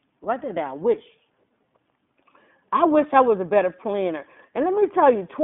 Write that down. Wish. I wish I was a better planner. And let me tell you,